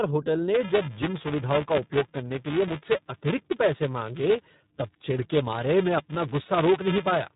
Hotel ने जब gym सुविधाओं का उपयोग करने के लिए मुझसे अतिरिक्त पैसे माँगे तब चिढ़ के मारे मैं अपना गुस्सा रोक नहीं पाया।